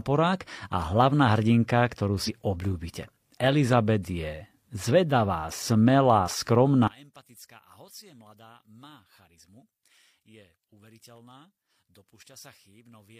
záporák a hlavná hrdinka, ktorú si obľúbite. Elizabeth je zvedavá, smelá, skromná, empatická a hoci je mladá, má charizmu, je uveriteľná, dopúšťa sa chýb, no vie